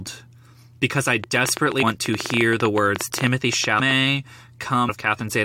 because I desperately want to hear the words Timothy Chalamet come of Catherine